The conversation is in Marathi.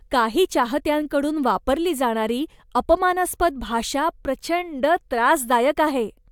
काही चाहत्यांकडून वापरली जाणारी अपमानास्पद भाषा प्रचंड त्रासदायक आहे.